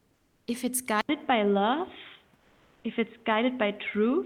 if it's guided by love, if it's guided by truth,